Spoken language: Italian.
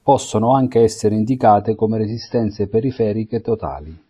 possono anche essere indicate come resistenze periferiche totali.